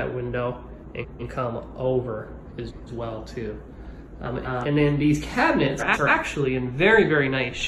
that window and come over as well too. Um, and then these cabinets are actually in very, very nice